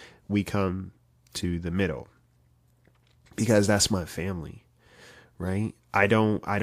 we come to the middle because that's my family, right? I don't, I